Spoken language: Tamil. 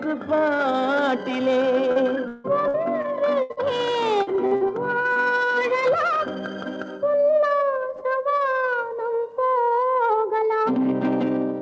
பாட்டிலே